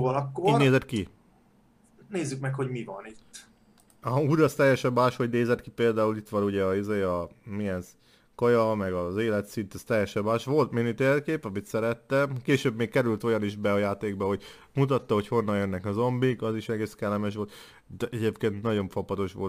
akkor... Így nézed ki. Nézzük meg, hogy mi van itt. A úr az teljesen máshogy nézett ki, például itt van ugye a, izé a, a mi ez? kaja, meg az életszint, ez teljesen más. Volt mini térkép, amit szerettem. Később még került olyan is be a játékba, hogy mutatta, hogy honnan jönnek a zombik, az is egész kellemes volt. De egyébként nagyon fapados volt